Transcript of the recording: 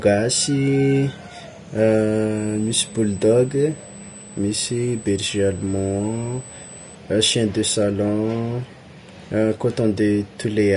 gasy misy bulldog, misy berger allemand, chien de salon, coton de tulear.